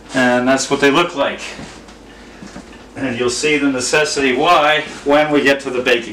And that's what they look like. And you'll see the necessity why when we get to the baking